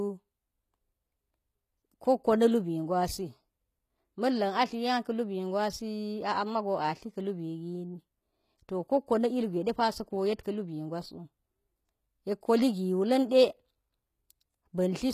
kokko na̱ lubi gwasi mala̱n a tlayan ka̱ lubi gwasi yek amago a tla ka̱ lubi gini to ko kko na̱ ilgwe sa̱ koyet ka̱ lubi gwaswu, yekwali gi wulin de mbann tli